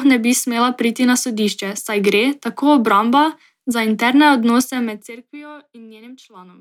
ne bi smela priti na sodišče, saj gre, tako obramba, za interne odnose med Cerkvijo in njenim članom.